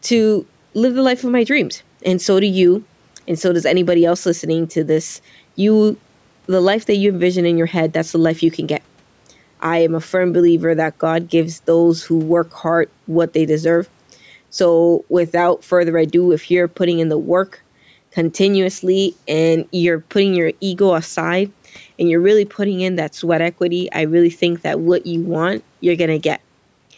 to live the life of my dreams. And so do you. And so does anybody else listening to this. You, the life that you envision in your head, that's the life you can get. I am a firm believer that God gives those who work hard what they deserve. So, without further ado, if you're putting in the work continuously and you're putting your ego aside and you're really putting in that sweat equity, I really think that what you want, you're going to get